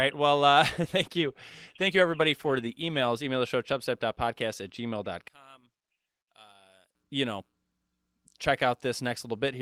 right. Well, uh, thank you. Thank you, everybody, for the emails. Email the show, chubstep.podcast at gmail.com. Uh, you know, check out this next little bit